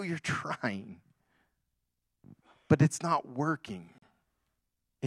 you're trying, but it's not working. And